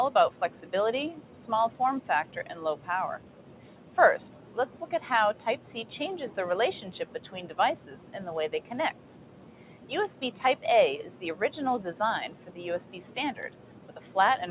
about flexibility, small form factor, and low power. First, let's look at how Type-C changes the relationship between devices and the way they connect. USB Type-A is the original design for the USB standard, with a flat and